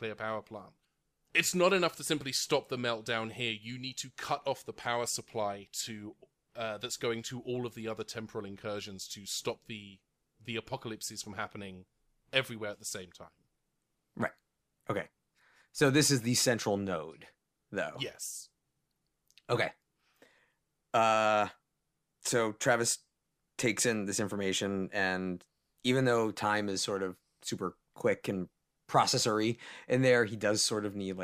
power plant. It's not enough to simply stop the meltdown here. You need to cut off the power supply to uh, that's going to all of the other temporal incursions to stop the the apocalypses from happening everywhere at the same time. Right. Okay. So this is the central node, though. Yes. Okay. Uh, so Travis takes in this information, and even though time is sort of super quick and processory in there, he does sort of need like